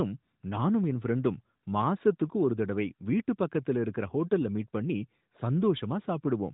நானும் என் ஃபிரண்டும் மாசத்துக்கு ஒரு தடவை வீட்டு பக்கத்துல இருக்கிற ஹோட்டல்ல மீட் பண்ணி சந்தோஷமா சாப்பிடுவோம்.